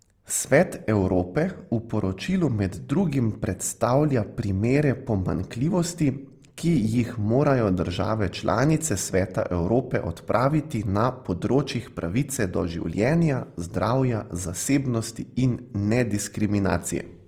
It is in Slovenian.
Svet Evrope v poročilu med drugim predstavlja primere pomanjkljivosti, ki jih morajo države članice Sveta Evrope odpraviti na področjih pravice do življenja, zdravja, zasebnosti in nediskriminacije.